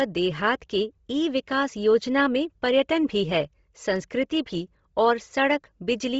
देहात के इ विकास योजना में पर्यटन भी है, संस्कृति भी और सड़क, बिजली,